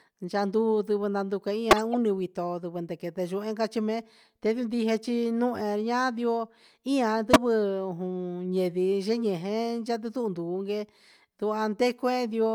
ya ndu sivɨ nandu ian unie vitu nduve ndeque yu cachi mee tendiu ndique un aviu a andivɨ jun e ndi yei ni jen ndu ante cuee yo